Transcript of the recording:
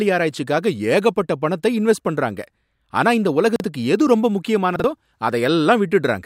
ஆராய்ச்சிக்காக ஏகப்பட்ட பணத்தை இன்வெஸ்ட் பண்றாங்க. ஆனா இந்த உலகத்துக்கு எது ரொம்ப முக்கியமானதோ அதையெல்லாம் விட்டுடறாங்க.